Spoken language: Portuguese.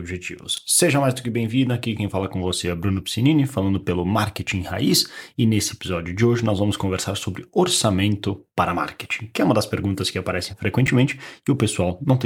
objetivos. Seja mais do que bem-vindo, aqui quem fala com você é Bruno Piscinini, falando pelo Marketing Raiz, e nesse episódio de hoje nós vamos conversar sobre orçamento para marketing, que é uma das perguntas que aparecem frequentemente e o pessoal não tem